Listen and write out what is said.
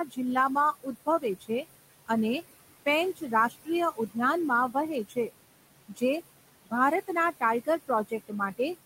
જિલ્લામાં ઉદ્દભવે છે અને પેંચ રાષ્ટ્રીય ઉદ્યાનમાં વહે છે જે ભારતના ટાઇગર પ્રોજેક્ટ માટે